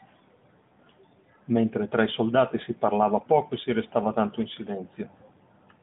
Mentre tra i soldati si parlava poco e si restava tanto in silenzio.